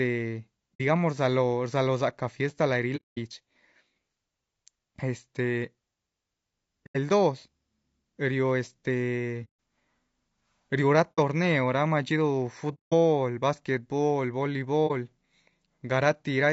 este digamos rdzáhaloho rdzáhalodzacah fiesta. lah yíh ríh guidxi este, el dos riu este riurah torneoraa madxídu fut bol, basquet bol, voli bol, garatih